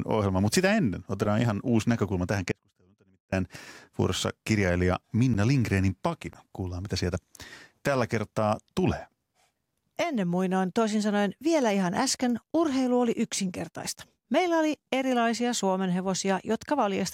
ohjelma. Mutta sitä ennen otetaan ihan uusi näkökulma tähän nimittäin vuorossa kirjailija Minna Lindgrenin pakina. Kuullaan, mitä sieltä tällä kertaa tulee. Ennen muinoin, toisin sanoen vielä ihan äsken, urheilu oli yksinkertaista – Meillä oli erilaisia Suomen hevosia, jotka valjastettiin